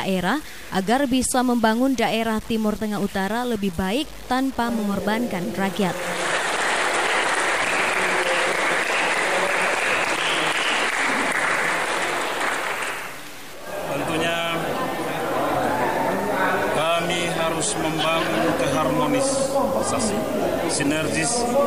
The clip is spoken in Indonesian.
daerah agar bisa membangun daerah Timur Tengah Utara lebih baik tanpa mengorbankan rakyat. harus membangun keharmonisasi sinergis